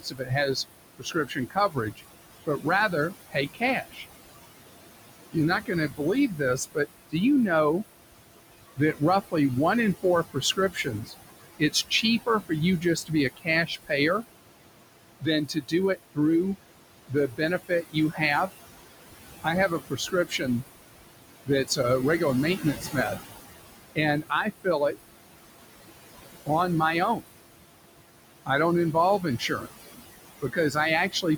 if it has prescription coverage, but rather pay cash. You're not going to believe this, but do you know that roughly one in four prescriptions, it's cheaper for you just to be a cash payer than to do it through the benefit you have? I have a prescription that's a regular maintenance med, and I fill it on my own. I don't involve insurance because I actually